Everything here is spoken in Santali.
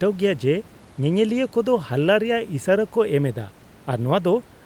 ᱜᱮᱭᱟ ᱡᱮ ᱧᱮᱧᱮᱞᱤᱭᱟᱹ ᱠᱚᱫᱚ ᱦᱟᱞᱞᱟ ᱨᱮᱭᱟᱜ ᱤᱥᱟᱹᱨᱟ ᱠᱚ ᱧᱟᱢᱮᱫᱟ ᱟᱨ ᱱᱚᱶᱟ ᱫᱚ